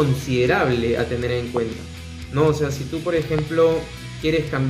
considerable a tener en cuenta, ¿no? O sea, si tú, por ejemplo, quieres